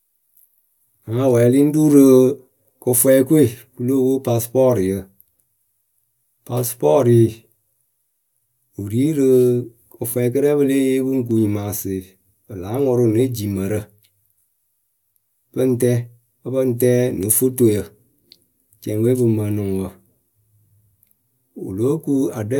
ŋwɨe wɛ̀ɛlɩ rù rɨ kɨfwɛɛkɨ we pɨ lóo pwo pasɨpɔrɨyǝ. Pasɨpɔrɨɨ wɨ ri rɨ kɨfwɛɛkɨ rɛ pɨ lée yee pɨ ŋ kuŋ nyɩmaasɩɩ pɨ láa ŋʊrʊ ne jimǝrǝ Pɨ ŋ tɛ, pɩ ŋ tɛɛ no fotoyǝ, cɛŋwe pɨ mǝnɨ ŋwɨ wǝ Wɨ lóo ku aɖɛ